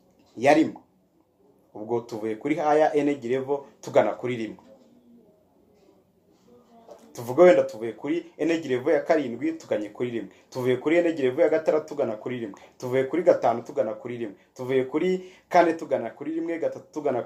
ya rimwe ubwo tuvuye kuri haya energy level tugana kuri rimwe tuvuga wenda tuvuye kuri enegerevu ya karindwi tuganye kuri rimwe tuvuye kuri enegirevu ya gatandatu tugana kuri rimwe tuvuye kuri gatanu tugana kuri rimwe tuvuye kuri kane tugana kuri rimwe gatatu tugana